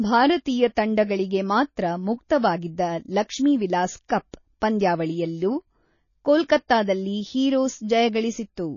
ಭಾರತೀಯ ತಂಡಗಳಿಗೆ ಮಾತ್ರ ಮುಕ್ತವಾಗಿದ್ದ ಲಕ್ಷ್ಮೀವಿಲಾಸ್ ಕಪ್ ಪಂದ್ಯಾವಳಿಯಲ್ಲೂ, ಕೋಲ್ಕತ್ತಾದಲ್ಲಿ ಹೀರೋಸ್ ಜಯಗಳಿಸಿತ್ತು.